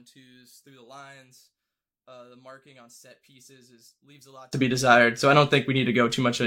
twos through the lines. Uh, the marking on set pieces is leaves a lot to be desired. So I don't think we need to go too much uh,